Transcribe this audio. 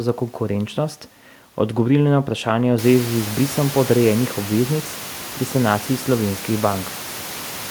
za konkurenčnost, odgovorili na vprašanja v zvezi z izbrisom podrejenih obveznic pri sanaciji slovenskih bank.